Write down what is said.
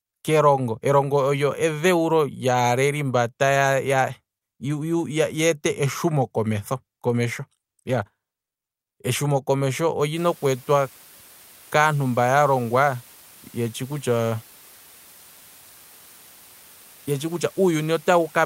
kelongo, elongo olyo edhewulo lyaaleli mbo taya yu- yu yeete eshumo komesho, iyaa, eshumo komesho olyina okweetwa kaantu mba yalongwa, yetshi kutya uuyuni otawu uka peni,